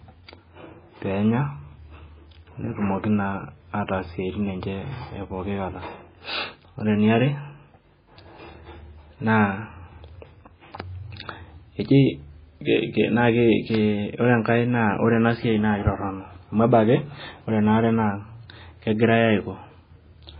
penya, netumoki naa ataas isiaitin enche epooki kata. Ore eniare, naa ejii ore enkae naa ore enasiai na kitorrono. Amu ebaki, ore ena kegirai aiko,